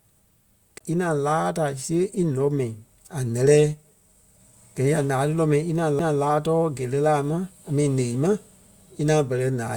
Gɛ í ŋaŋ láa ta siɣe í ǹɔ́ mɛi a lɛ́lɛɛ. Gɛ́ɛ ya láa ti lɔ mɛi í ŋaŋ láa tɔɔ géle laa ma a mi ǹeɣii ma í ŋaŋ bɛlɛ ǹaa